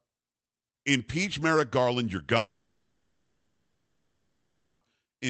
impeach Merrick Garland, you're gone.